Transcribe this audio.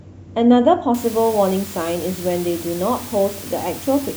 another possible warning sign is when they do not post the actual